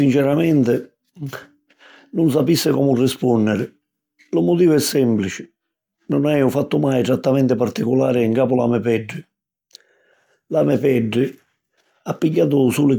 sinceramenti nun sapissi comu rispùnniri. Lu motivu è sèmplici: nun haju fattu mai trattamenti particulari ncapu la me peddi. La me peddi ha pigghiatu suli